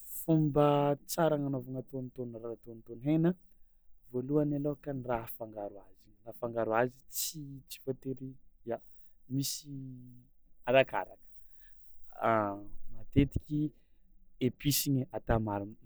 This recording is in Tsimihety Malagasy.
Fomba tsara agnanaovana tônotôno raha tônotôno hena voalohany alokany raha afangaro azy ts- tsy voatery misy arakaraka matetiky episy igny atao maro